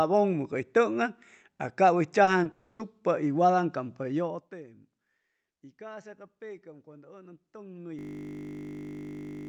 jabonmʉ cay tʉŋaŋ a cap hʉy tzajamcamsucpa y wadamcam a yʉtemʉ y ca'sa ca pecam cuando ʉn ʉn tʉnʉ